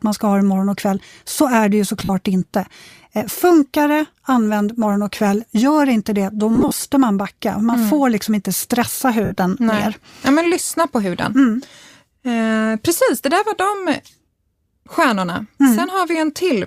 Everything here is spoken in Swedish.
man ska ha det morgon och kväll. Så är det ju såklart inte. Eh, funkar det, använd morgon och kväll. Gör inte det, då måste man backa. Man mm. får liksom inte stressa huden Nej. mer. Ja, men lyssna på huden. Mm. Eh, precis, det där var de stjärnorna. Mm. Sen har vi en till